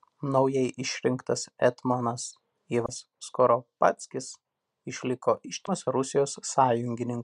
Naujai išrinktas etmonas Ivanas Skoropadskis liko ištikimas Rusijos sąjungininku.